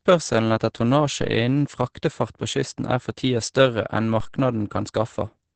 Etterspørselen etter tonnasje innan fraktefart på kysten er for tida større enn marknaden kan skaffa.